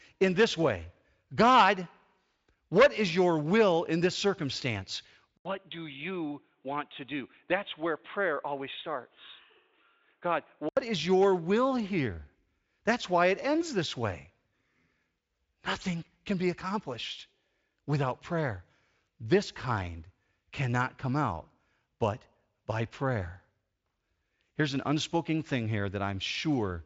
In this way, God, what is your will in this circumstance? What do you want to do? That's where prayer always starts. God, what is your will here? That's why it ends this way. Nothing can be accomplished without prayer. This kind cannot come out but by prayer. Here's an unspoken thing here that I'm sure